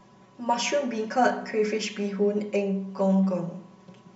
mushroom beancurd crayfish beehoon and Gong Gong